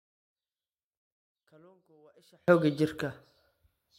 Kalluunku waa isha xoogga jirka.